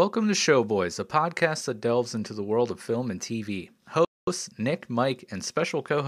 Welcome to Showboys, a podcast that delves into the world of film and TV. Hosts Nick, Mike, and special co